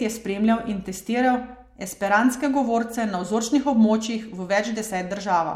je spremljal in testiral esperantske govorce na vzorčnih območjih v več deset državah.